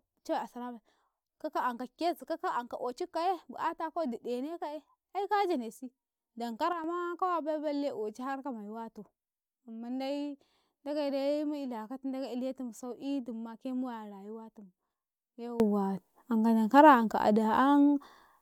cawe a sarabai, kakanka kezzika kakanka occikaye bu'ataka wadi ɗenekaye aika janesi dankarama kasabai balle oci har ka maiwato, amman dai ndageide mu ilakatu ndagei iletum sau'i dumma ke muwai a rayuwantum yauwa anka dankara anka adaa